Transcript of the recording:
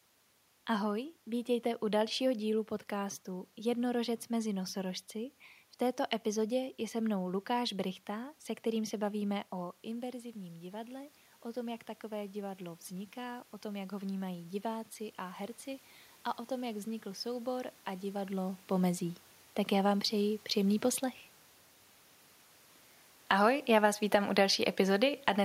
Ahoj, vítejte u dalšího dílu podcastu Jednorožec mezi nosorožci. V této epizodě je se mnou Lukáš Brichta, se kterým se bavíme o inverzivním divadle, o tom, jak takové divadlo vzniká, o tom, jak ho vnímají diváci a herci a o tom, jak vznikl soubor a divadlo pomezí. Tak já vám přeji příjemný poslech. Ahoj, já vás vítám u další epizody a